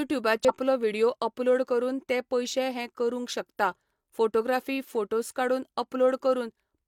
युट्युबाचेर आपलो video upload करून ते पयशे हे करूंक शकता फोटोग्राफी फोटोस् काडून अपलोड करून